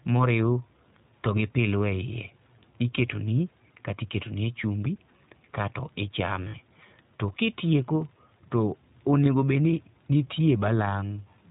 moriw togi pilu eiye. Iketoni kato iketonie chumbi kato ichame. To kitieko to onego bed ni nitie balang'